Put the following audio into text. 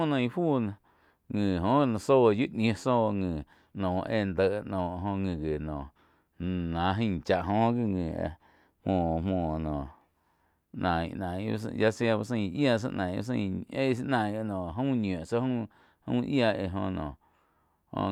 noh íh fu noh ngi oh gi zó yiuh ñiu zoh ngi noh éh déh noh óh ngi wi noh muh ná jain cháh joh ngi áh muo-muo noh nain-nain yá sea úh zain yía tsi naih úh zain tsi naí jaum ñiu tsi jaum yíah éj joh noh